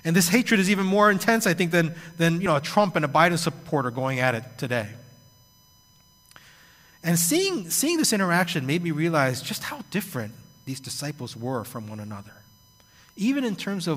And this hatred is even more intense, I think, than, than you know, a Trump and a Biden supporter going at it today. And seeing, seeing this interaction made me realize just how different these disciples were from one another, even in terms